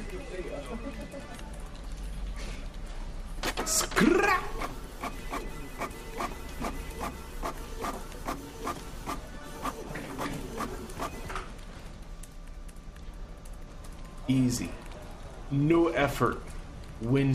Win